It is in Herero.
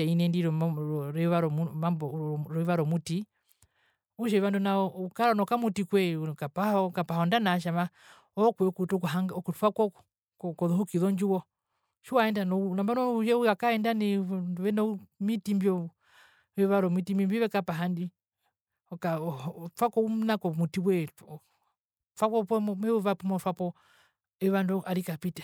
oritjaine ro ro reyuva romambo wo romambo rweyuva romuti eyuva ndo nao ukara nokamuti kwee okapaha ondana yatjama ookuyekuuta okuha okutwako kozohuki zondjiwo tjiwaenda no nambano ouye wakaenda nai ovandu veno miti mbio vyeyuva romuti ombivekapaha mbi okaa otwako ouna komuti wee otwako meuva kumotwako eyuva ndo arikapita.